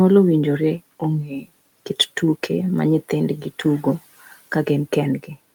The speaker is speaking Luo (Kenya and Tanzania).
owinjore ong'ee kit tuke ma nyithindgi tugo ka gin kendgi.